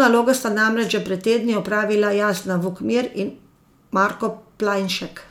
nalogo sta namreč že pred tedni opravila Jasna Vukmir in Marko Plajnšek.